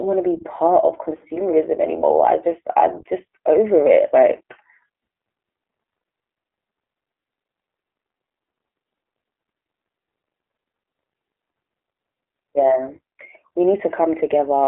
want to be part of consumerism anymore. I just, I'm just over it. Like, yeah, we need to come together